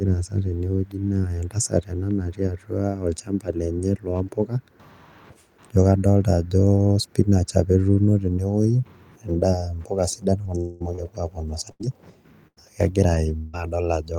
aasa tenewueji naa entasat ena natii atu olchamba lenye loompuka ijo kadolta ajo spinach apa etuuno tenewuei endaa, mpuka sidan kuna amu kepuo aapon osarge egira aimaa adol ajo